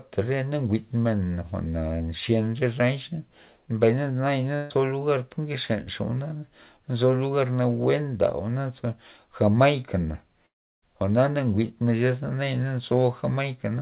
re na njwi'men jwa'na nxyen re nancha mbay nanzo lugar por nke emxa jwana nzo lugar nawue nda jwa'naza jamaika na jwa'na na njwid' men zya nayana nzo jamaika na.